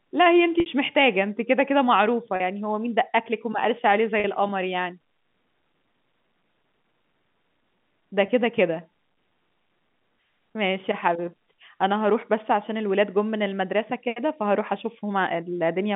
لا هي انتي مش محتاجة انتي كده كده معروفة يعني هو مين دققلك وما قالش عليه زي القمر يعني ده كده كده ماشي يا حبيبتي انا هروح بس عشان الولاد جم من المدرسة كده فهروح اشوفهم ع- الدنيا